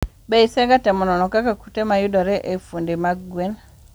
Be isegatemo nono kaka kute mayudore e fuonde mag gwen?